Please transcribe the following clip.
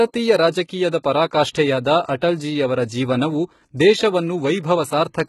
ಭಾರತೀಯ ರಾಜಕೀಯದ ಪರಾಕಾಷ್ಠೆಯಾದ ಅಟಲ್ ಜೀಯವರ ಜೀವನವು ದೇಶವನ್ನು ವೈಭವ ಸಾರ್ಥಕತೆಗೆ